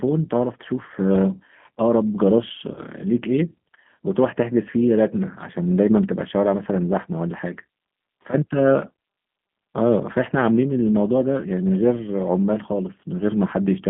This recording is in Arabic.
تعرف تشوف آه، أقرب جراج آه، ليك ايه وتروح تحجز فيه ركنة عشان دايما بتبقى الشوارع مثلا زحمة ولا حاجة فانت اه فاحنا عاملين الموضوع ده يعني من غير عمال خالص من غير ما حد